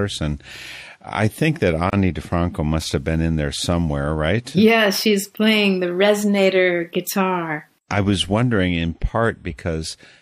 Patterson. I think that Ani DiFranco must have been in there somewhere, right? Yeah, she's playing the resonator guitar. I was wondering in part because,